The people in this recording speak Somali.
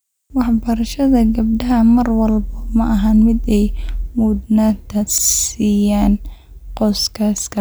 Waxbarashada gabdhaha mar walba ma ahan mid ay mudnaanta siiyaan qoysaska